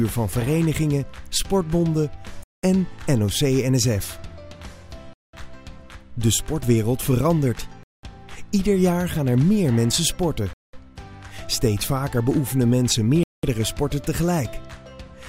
van verenigingen, sportbonden en NOC-NSF. De sportwereld verandert. Ieder jaar gaan er meer mensen sporten. Steeds vaker beoefenen mensen meerdere sporten tegelijk.